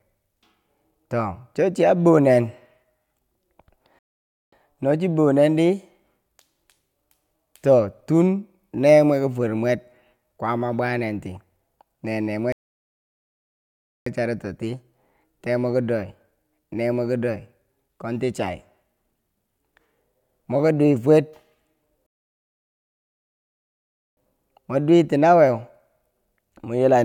toh cho chiya bo nen nochiyan bounendi toh tun nemwe ki fwermwer kwaama bwanenti ne nee mwe chari toti teemwe ki doi, nee mwee kidoi konti chai mwi ki dwei fwer mwe dweyetina weu mwi yila